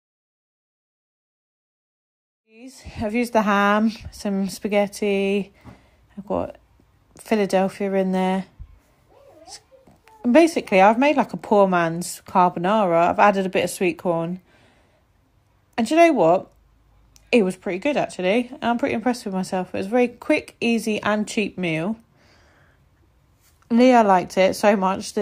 stuff, so so I've used the cheese, I've used the ham, some spaghetti, I've got Philadelphia in there basically, I've made like a poor man's carbonara. I've added a bit of sweet corn. And you know what? It was pretty good actually. I'm pretty impressed with myself. It was a very quick, easy, and cheap meal. Leah liked it so much